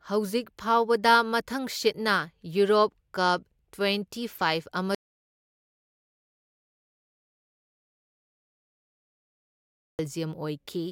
ꯍꯧꯖꯤꯛ ꯐꯥꯎꯕꯗ, ꯃꯊꯪꯁꯤꯠꯅ ꯌꯨꯔꯣꯞ ꯀꯞ ꯇ꯭ꯋꯦꯟꯇꯤ ꯐꯥꯢꯚ ꯑꯃꯁꯨꯡ ꯕꯦꯜꯖꯤꯌꯝ ꯑꯣꯏꯈꯤ꯫